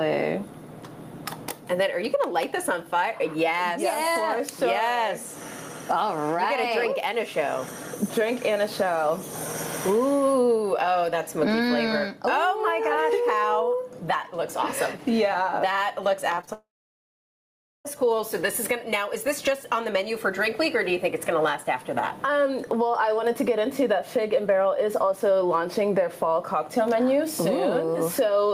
Literally. And then are you gonna light this on fire? Yes. Yes. Sure. Yes. All right. You got a drink and a show. Drink and a show. Ooh. Oh, that's smoky mm. flavor. Ooh. Oh my gosh, how looks awesome. Yeah. That looks absolutely is cool. So this is gonna now. Is this just on the menu for Drink Week, or do you think it's gonna last after that? Um. Well, I wanted to get into that. Fig and Barrel is also launching their fall cocktail menu soon. Ooh. So